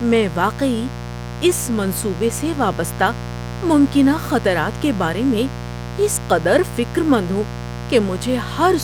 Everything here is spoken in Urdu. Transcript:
میں واقعی اس منصوبے سے وابستہ ممکنہ خطرات کے بارے میں اس قدر فکر مند ہوں کہ مجھے ہر